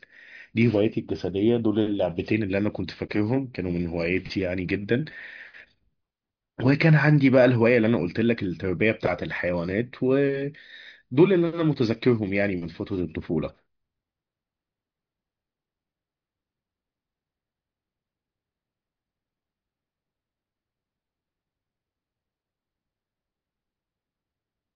دي هوايتي الجسديه دول اللعبتين اللي انا كنت فاكرهم كانوا من هوايتي يعني جدا وكان عندي بقى الهوايه اللي انا قلت لك التربيه بتاعه الحيوانات ودول اللي انا متذكرهم يعني من فتره الطفوله